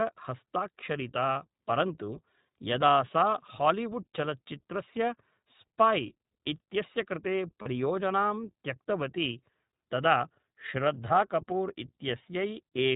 हस्ताक्षरिता परन्तु यदा सा हालीवुड्चलच्चित्रस्य स्पाय् इत्यस्य कृते परियोजनां त्यक्तवती तदा श्रद्धा कपूर् इत्यस्यै